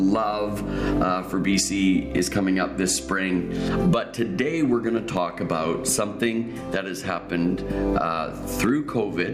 love, uh, for BC is coming up this spring. But today we're going to talk about something that has happened uh, through COVID